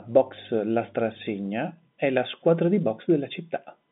Boxe Lastra a Signa" è la squadra di boxe della città.